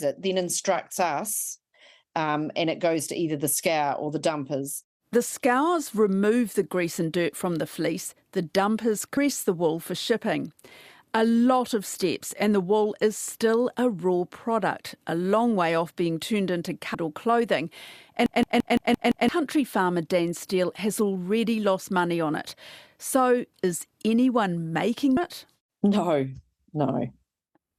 it then instructs us um, and it goes to either the scour or the dumpers the scours remove the grease and dirt from the fleece, the dumpers compress the wool for shipping. A lot of steps, and the wool is still a raw product, a long way off being turned into carpet or clothing. And backcountry farmer Dan Steele has already lost money on it. So, is anyone making it? No, no.